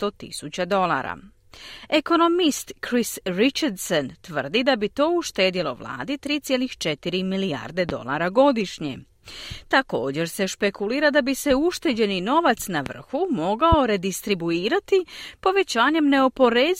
tisuća dolara. Ekonomist Chris Richardson tvrdi da bi to uštedjelo vladi 3,4 milijarde dolara godišnje, Također se špekulira da bi se ušteđeni novac na vrhu mogao redistribuirati povećanjem neoporezivog